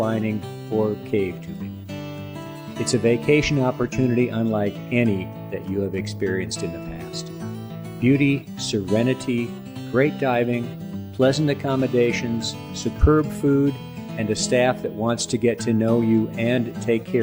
ziplining, or cave tubing. It's a vacation opportunity unlike any that you have experienced in the past. Beauty, serenity, great diving, pleasant accommodations, superb food, and a staff that wants to get to know you and take care